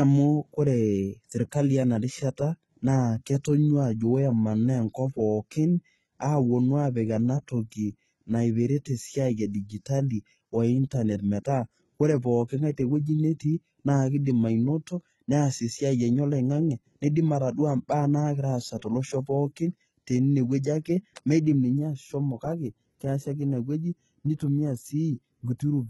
amu Kore serkali natii ena rishata naa, ketonyua ajo woi emanaa enkop pookin apuonu apik ena toki naipirita esiai e digitali o internet metaa Koree pookin ngai te wueji natii naa keidim ainoto, neas esiai enye oloing'ang'e. Neidim atodua esiai nagira aasai tolosho pookin te ine wueji ake, mindim ninye ashomo kake, ias ake teine wueji nintumia ake inkuti